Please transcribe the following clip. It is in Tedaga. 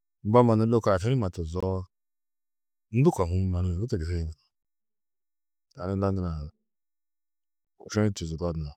mbo mannu lôko aši numa tuzoo, ndû kohiĩ mannu yunu tugusĩ, tani lanurã aši-ĩ tuzudo nar.